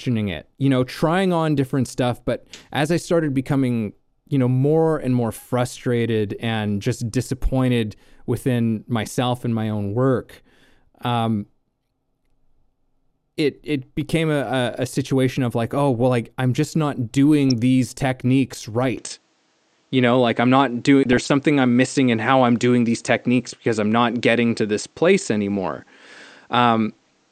it you know trying on different stuff but as i started becoming you know more and more frustrated and just disappointed within myself and my own work, um, it it became a, a, situation of like, oh well, like I'm just not doing these techniques right. You know, like I'm not doing. There's something I'm missing in how I'm doing these techniques because I'm not getting to this place anymore. Um,